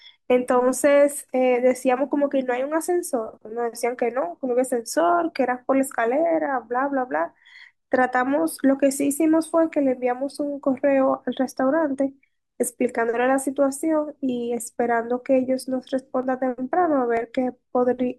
Entonces, eh, decíamos como que no hay un ascensor. Nos decían que no, que no había ascensor, que era por la escalera, bla, bla, bla. Tratamos, lo que sí hicimos fue que le enviamos un correo al restaurante explicándole la situación y esperando que ellos nos respondan temprano a ver qué podría,